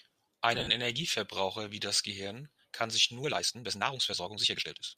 Einen Energieverbraucher wie das Gehirn kann sich nur leisten, wessen Nahrungsversorgung sichergestellt ist.